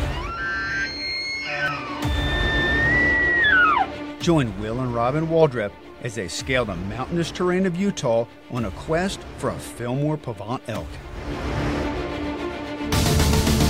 Join Will and Robyn Waldrip as they scale the mountainous terrain of Utah on a quest for a Fillmore Pahvant elk.